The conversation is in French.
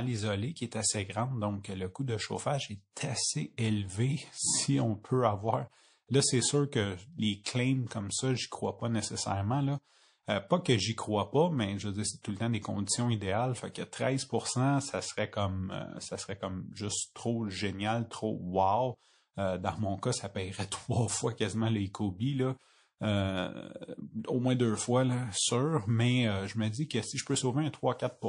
isolée, qui est assez grande, donc le coût de chauffage est assez élevé si on peut avoir. Là, c'est sûr que les claims comme ça, n'y crois pas nécessairement, là, euh, pas que j'y crois pas, mais je veux dire, c'est tout le temps des conditions idéales. Fait que 13 ça serait comme euh, ça serait comme juste trop génial, trop wow. Euh, dans mon cas, ça paierait trois fois quasiment les Kobe. Là. au moins deux fois, là, sûr, mais je me dis que si je peux sauver un 3-4